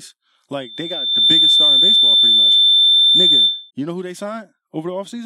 Like they got the biggest star in baseball pretty much. Nigga, you know who they signed over the offseason? season?